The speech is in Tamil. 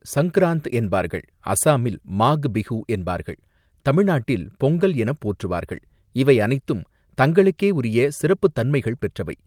சங்க்ராந்த் என்பார்கள், அசாமில் மாக் பிஹூ என்பார்கள், தமிழ்நாட்டில் பொங்கல் எனப் போற்றுவார்கள் இவை அனைத்தும் தங்களுக்கே உரிய சிறப்புத்தன்மைகள் பெற்றவை,